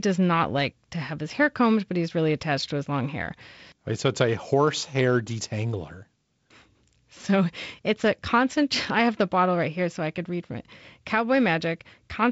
does not like to have his hair combed, but he's really attached to his long hair. Wait, so it's a horse hair detangler. So it's a constant. I have the bottle right here, so I could read from it. Cowboy Magic,